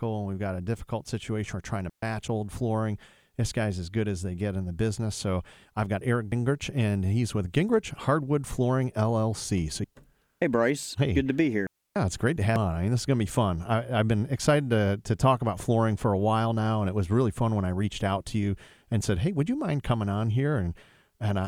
and we've got a difficult situation, we're trying to match old flooring. This guy's as good as they get in the business. So I've got Eric Gingerich, and he's with Gingerich Hardwood Flooring LLC. So Hey, Bryce. Hey. Good to be here. Yeah, it's great to have on. I mean, this is going to be fun. I, have been excited to, to talk about flooring for a while now, and it was really fun when I reached out to you and said, hey, would you mind coming on here and – and I,